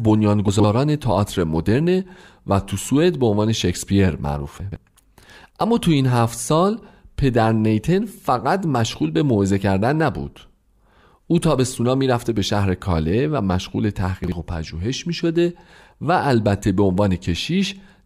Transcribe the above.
بنیانگذاران تئاتر مدرن و تو سوئد به عنوان شکسپیر معروفه اما تو این هفت سال پدر نیتن فقط مشغول به موعظه کردن نبود او تابستونا میرفته به شهر کاله و مشغول تحقیق و پژوهش میشده و البته به عنوان کشیش